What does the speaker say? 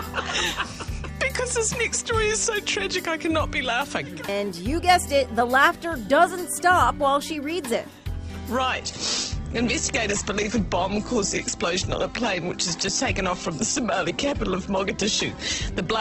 because this next story is so tragic, I cannot be laughing. And you guessed it, the laughter doesn't stop while she reads it. Right. Investigators believe a bomb caused the explosion on a plane which has just taken off from the Somali capital of Mogadishu. The